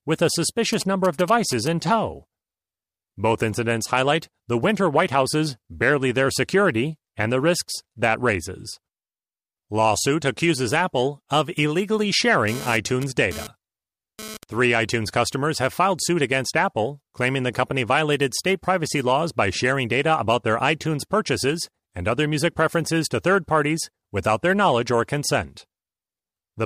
with a suspicious number of devices in tow. Both incidents highlight the winter White House's barely there security and the risks that raises. Lawsuit accuses Apple of illegally sharing iTunes data. Three iTunes customers have filed suit against Apple, claiming the company violated state privacy laws by sharing data about their iTunes purchases and other music preferences to third parties without their knowledge or consent. The